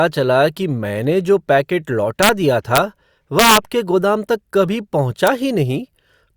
चला कि मैंने जो पैकेट लौटा दिया था, वह आपके गोदाम तक कभी पहुँचा ही नहीं,